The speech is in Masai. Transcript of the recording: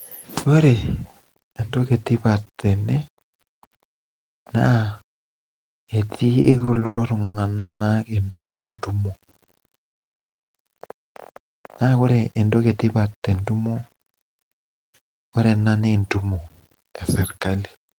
Ore entoki tipat tene na etii kulo tunganak entumo na ore entoki tipat te ndumo na entumo eserkali